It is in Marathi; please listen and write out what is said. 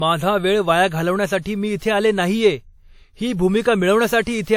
माझा वेळ वाया घालवण्यासाठी मी इथे आले नाहीये! ही भूमिका मिळवण्यासाठी इथे